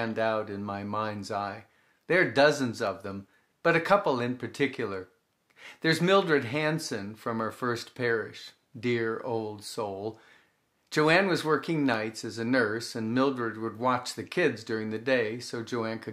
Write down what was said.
out in my mind's eye. There are dozens of them, but a couple in particular. There's Mildred Hanson from her first parish, dear old soul. Joanne was working nights as a nurse, and Mildred would watch the kids during the day so Joanne could